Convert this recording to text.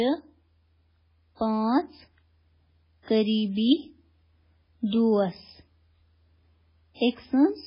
کم از ک تر٘ے- ژور قریبی دوست۔ تِہنٛز